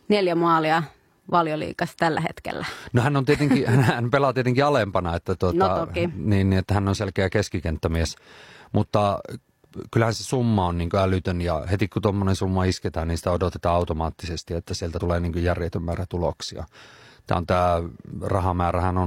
neljä maalia valioliikassa tällä hetkellä? No hän on tietenkin, hän pelaa tietenkin alempana, että, tuota, no toki. Niin, niin, että hän on selkeä keskikenttämies, mutta kyllähän se summa on niin älytön ja heti kun tuommoinen summa isketään, niin sitä odotetaan automaattisesti, että sieltä tulee niin järjetön määrä tuloksia tämä on tämä rahamäärähän